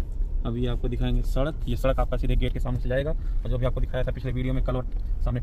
अभी आपको दिखाएंगे सड़क ये सड़क आपका सीधे गेट के सामने से जाएगा और जो भी आपको दिखाया था पिछले वीडियो में कलवट सामने